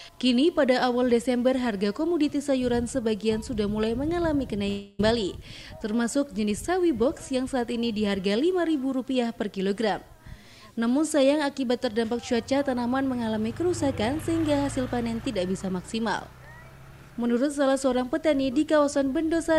Kini pada awal Desember harga komoditi sayuran sebagian sudah mulai mengalami kenaikan kembali, termasuk jenis sawi box yang saat ini di harga Rp5.000 per kilogram. Namun sayang akibat terdampak cuaca tanaman mengalami kerusakan sehingga hasil panen tidak bisa maksimal. Menurut salah seorang petani di kawasan Bendosari,